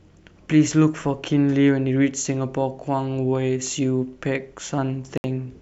Please Look For Kinley when YOU REACH Singapore Kwong Wai Siew Peck San Theng